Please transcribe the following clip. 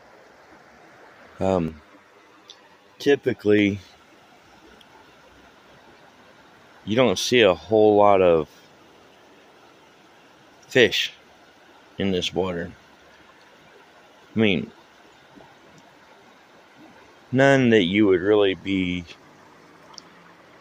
Um, typically, you don't see a whole lot of fish in this water. I mean, none that you would really be